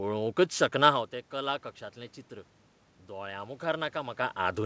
पळोवंकच शकना हांव तें कला कक्षांतलें चित्र, दोळ्यांमुखार नाका म्हाका आधुनीक